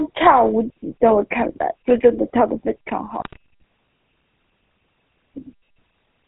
差无几，在我看来，就真的跳得非常好。